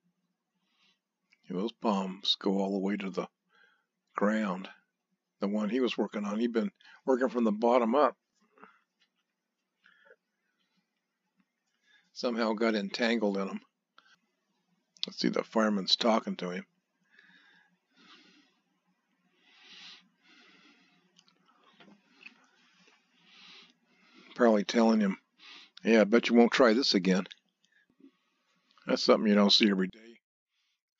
Those bombs go all the way to the ground. The one he was working on, he'd been working from the bottom up. Somehow got entangled in them. Let's see, the fireman's talking to him. Probably telling him, yeah, I bet you won't try this again. That's something you don't see every day